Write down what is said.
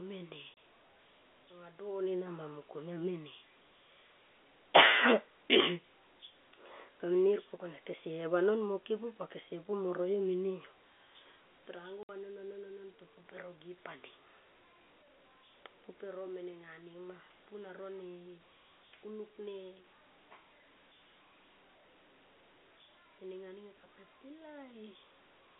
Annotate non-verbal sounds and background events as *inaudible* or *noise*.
mene anga don ena ma mung kone mene. *noise* Nir pe mung kone kese vanon mo ke buka kese pu mo noie mene yo. Turangu vanon vanon pe pu pe ro gip aning pu pe ro ne kuluk ne mene nga ning kaplpi lai